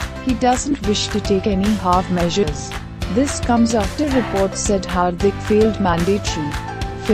He doesn't wish to take any half measures. This comes after reports said Hardik failed mandatory